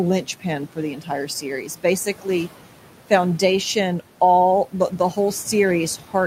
linchpin for the entire series. Basically, Foundation all the, the whole series hark,